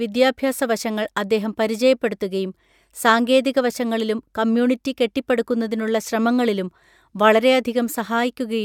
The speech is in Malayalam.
വിദ്യാഭ്യാസ വശങ്ങൾ അദ്ദേഹം പരിചയപ്പെടുത്തുകയും സാങ്കേതിക വശങ്ങളിലും കമ്മ്യൂണിറ്റി കെട്ടിപ്പടുക്കുന്നതിനുള്ള ശ്രമങ്ങളിലും വളരെയധികം സഹായിക്കുകയും